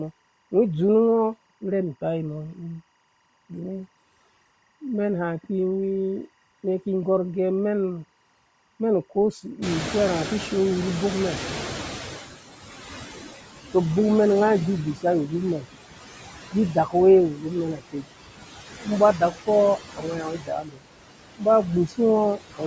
ngɔ ngɔ dzunu ngo urhem ikpai mɔ nyin domin mɛn ha ki wu mɛn ki gɔrh gɛ mɛn kose iwurhu ubok mɛn tɔ ifɛrhanga kishoo iwurhu mɛn tɔ ubok mɛn nga awu gbigbisha iwurhu mɛn didakuwe iwurhu mɛn atci ngɔ ba dakukɔ a ghwɛ ungo ai da mbɔ ngɔ ba gbishu ngɔ a